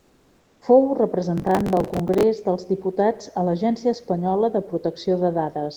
Fou representant del Congrés dels Diputats a l'Agència Espanyola de Protecció de Dades.